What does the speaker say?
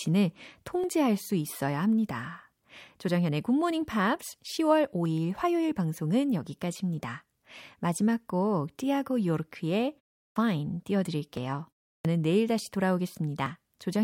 자신을 통제할 수 있어야 합니다. 조정현의 굿모닝 팝스 10월 5일 화요일 방송은 여기까지입니다. 마지막 곡 띠아고 요르크의 Fine 띄워드릴게요. 저는 내일 다시 돌아오겠습니다.